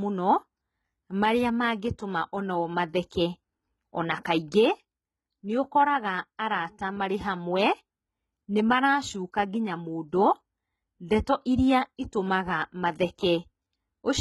mũno marĩa mangĩtũma nginya o matheke. Ona kaingĩ nĩ ũkoraga arata marĩ hamwe, nĩ maracuka nginya mũndũ ndeto irĩa itũmaga matheke.